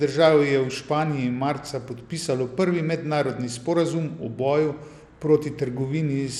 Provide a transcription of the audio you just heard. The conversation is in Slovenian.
držav je v Španiji marca podpisalo prvi mednarodni sporazum o boju proti trgovini